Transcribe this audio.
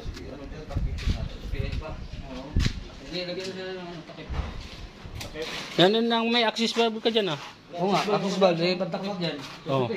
Ano dyan, takipin natin. PN pa. Oo. Hindi, lagyan na ng takip. Yan yun lang may access valve ka dyan ah. Oo nga, access valve. Eh, pantakot dyan. Oo.